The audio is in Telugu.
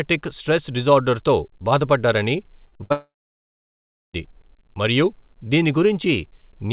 ట్రామాటిక్ స్ట్రెస్ డిజార్డర్తో బాధపడ్డారని మరియు దీని గురించి